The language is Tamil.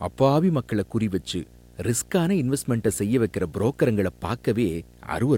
அப்பாவி மக்கள குறிவச்சு ரிஸ்க்கான இன்வெஸ்ட்மெண்ட்ட செய்ய வைக்கற புரோக்கருங்கள பாக்கவே அருவருப்பா